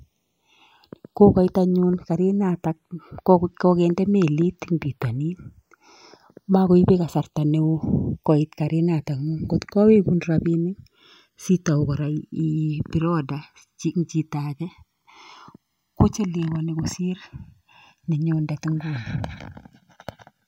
Kokoit anyun karinatak kokinde melit eng pitonin. Makoibei kasarta neo koit karinatak nyuny. Ngot awegun rabinik sitau kora ipir order eng chito age kochelewni kosir nenyundet nguno.